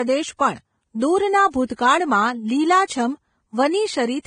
પણ, દૂરના ભૂતકાળમા લીલાછમ, વનીશરીથી